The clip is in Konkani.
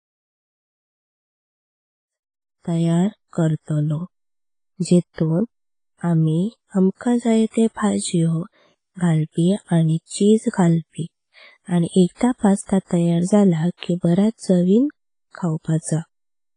आमचि पास्ता चे। ग्रेवी तयार करूनक जायी हेतून आमी आमका जाये ते। भाजीयो घालपी आनी चीज घालपी आनी एकदा। पास्ता जाला तयार की बरा चवीन खवपाच।